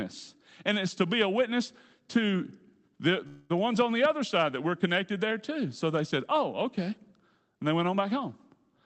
witness. And it's to be a witness to the, the ones on the other side that we're connected there too. So they said, Oh, okay. And they went on back home.